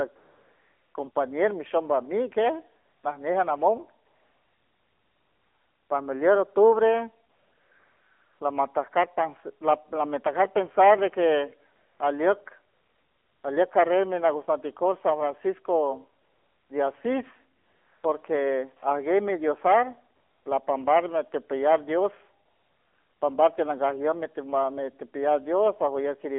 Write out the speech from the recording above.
compañero mi shoam mi amig kej najñe anamon pajmilier octubre lama tajkar lamej takar pensar de que ajlieck carrer mi nagus nüt minat ikor san francsico de asis porque ajguey mi dios sar lapambar mi atropellar dios, pambar tiel nanga jier mi atropellar